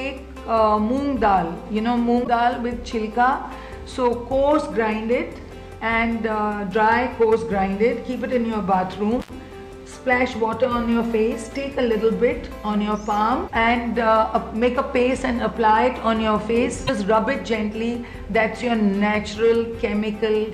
take uh, moong dal. You know moong dal with chilka. So coarse grind it and uh, dry coarse grind it. Keep it in your bathroom. Splash water on your face. Take a little bit on your palm and uh, make a paste and apply it on your face. Just rub it gently. That's your natural chemical